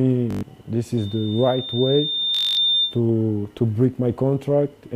me this is the right way to, to break my contract